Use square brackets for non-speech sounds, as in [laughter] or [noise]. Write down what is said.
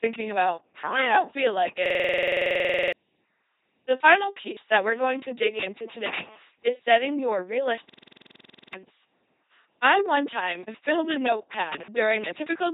thinking about how I don't feel like getting The final piece that we're going to dig into today is setting your realistic expectations. I one time [laughs] filled a notepad during a typical